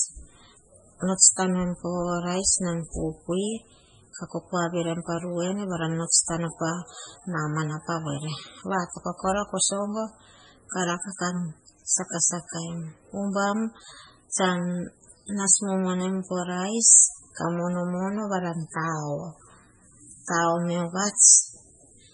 nor tano em po rice nam pupui. Kah kokoa veraim a ruena, varan pot tanorem pana namama pa woere vatoka kora ko sogo. Kah kora kan sakasak. Ubam saha nas mumuana em po rice varan mono-mono varan ta-oh me oh vats.